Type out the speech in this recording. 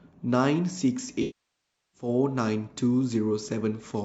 nine six four nine two Zero seven four